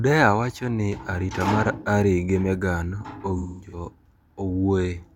Trudeau wacho ni arita mar Harry gi Meghan owinjo owuoe.